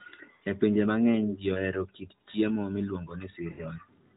E pinje mang'eny, ji ohero chamo kit chiemo miluongo ni cereal.